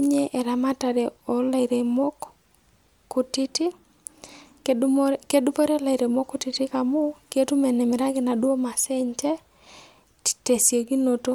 eramatare olairemok kutiti kedumore kedupore ilairemok kutitik amu ketum enemiraki inaduo masaa enche tesiokinoto